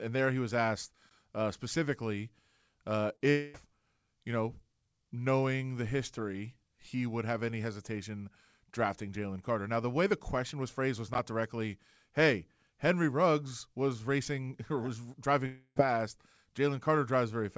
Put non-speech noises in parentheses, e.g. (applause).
and there he was asked uh, specifically uh, if you know knowing the history, he would have any hesitation drafting Jalen Carter. Now, the way the question was phrased was not directly, "Hey." Henry Ruggs was racing (laughs) or was driving fast. Jalen Carter drives very